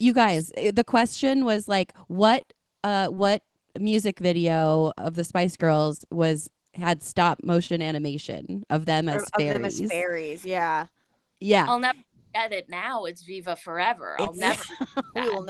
you guys eh, the question was like what uh what music video of the spice girls was had stop motion animation of them as fairies. Them as fairies, yeah. Yeah. I'll never forget it now. It's Viva Forever. I'll it's, never We will